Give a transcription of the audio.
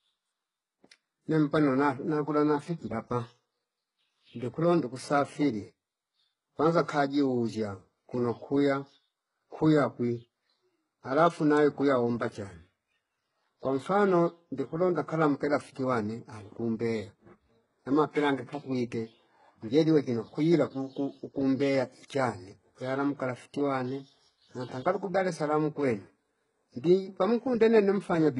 Nem panona nakula nafiki yapa ndekulo nduku safili kwanza nkajiuzi yanu kuno kwia kuyakwi alafu nayo kwi yaomba chani kwa mfano ndikulo ndakana kemlafiki wane ankumbe nepala ngekatu wike njeliwe chino kwiila kuuku ukumbeya chani kwiya namkala fiki wane natangala ku Dalesalamu kwene ndi pamu kundena namfanya